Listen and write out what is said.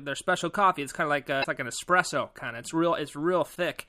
their special coffee. It's kind of like a, like an espresso kind of. It's real it's real thick